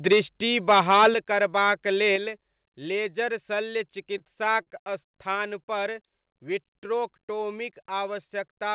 दृष्टि बहाल करबाक लेल लेजर शल्य चिकित्साक स्थानपर विट्रोक्टोमीक आवश्यकता